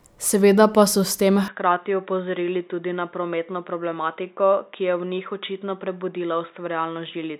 Seveda pa so s tem hkrati opozorili tudi na prometno problematiko, ki je v njih očitno prebudila ustvarjalno žilico.